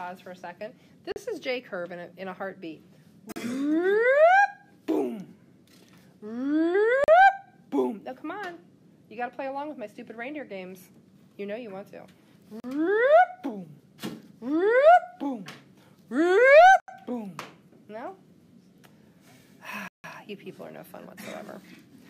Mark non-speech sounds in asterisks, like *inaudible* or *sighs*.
pause for a second. This is J curve in a, in a heartbeat. boom. boom. Now come on. You got to play along with my stupid reindeer games. You know you want to. Boom. Boom. Boom. No? *sighs* you people are no fun whatsoever.